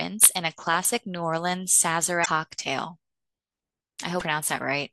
rinse in a classic New Orleans Sazerac cocktail? I hope pronounced that right.